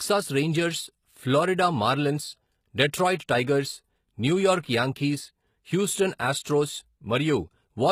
Texas Rangers, Florida Marlins, Detroit Tigers, New York Yankees, Houston Astros, మరియు